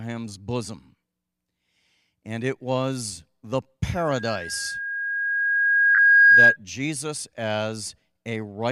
Abraham's bosom. And it was the paradise that Jesus, as a